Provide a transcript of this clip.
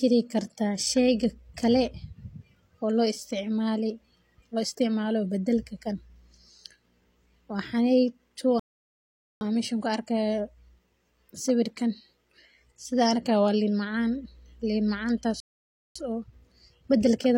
kartaa shey kale oo looisticmalo badelka kan, waxaney tuu am mesha kuarki hayoo wa liin macan, liin macaantas oo, badelkedha